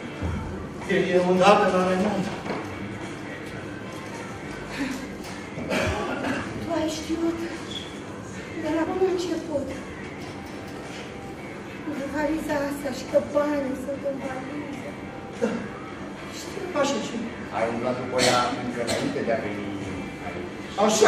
E, e un dar de la Raymond. ai știut de la bun început valiza asta și că banii sunt în valiză. Da. Știu. Așa și. Ai umblat după ea încă înainte de a veni aici. Așa